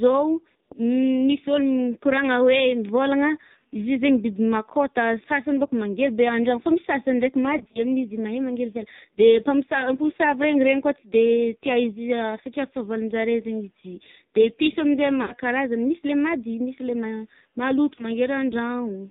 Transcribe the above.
zao misy ôlo mikoragna hoe, mivôlagna izy io zaigny biby makôta ny sasany bôko mangery be an-dragno. Fô misy sasany ndraiky madio amin’izy i, mahay mangery ivela. De mpamosa- amposavy regny, regny koa tsy de tia izy satria fahavalon-jare zaigny izy. De piso amin'jay karazany, misy le mady, misy le ma-maloto mangery an-dragno, zay.